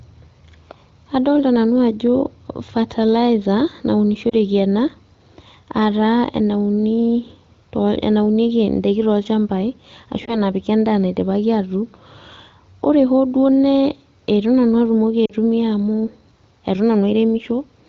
Adolta nanu ajo fertiliser naunishoreki ena, ataa enauni, enaunieki idaiki tolchambai, ashu enapiki endaa naidipaki atuun. Ore hoo duo nee itu nanu atumoki aitumia amu etu nanu aremisho,